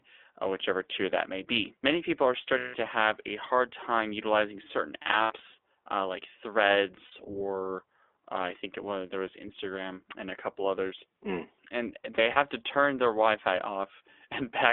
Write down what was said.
uh, whichever tier that may be. Many people are starting to have a hard time utilizing certain apps uh, like Threads or uh, I think it was there was Instagram and a couple others, mm. and they have to turn their Wi-Fi off and back